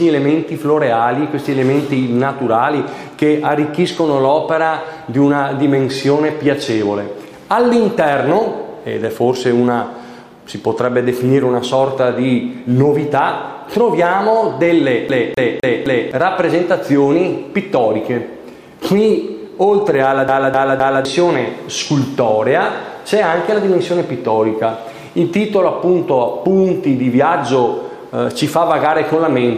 elementi floreali, questi elementi naturali che arricchiscono l'opera di una dimensione piacevole. All'interno, ed è forse una, si potrebbe definire una sorta di novità, troviamo delle rappresentazioni pittoriche. Qui, oltre alla dimensione scultorea, c'è anche la dimensione pittorica. Il titolo appunto Punti di viaggio eh, ci fa vagare con la